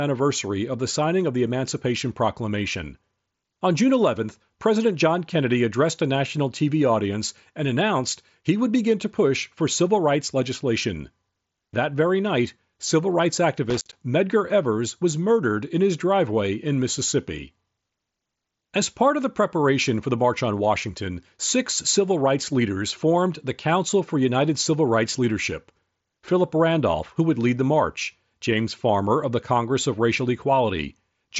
anniversary of the signing of the Emancipation Proclamation. On June 11th, President John Kennedy addressed a national TV audience and announced he would begin to push for civil rights legislation. That very night, civil rights activist Medgar Evers was murdered in his driveway in Mississippi. As part of the preparation for the March on Washington, six civil rights leaders formed the Council for United Civil Rights Leadership. Philip Randolph, who would lead the march, James Farmer of the Congress of Racial Equality,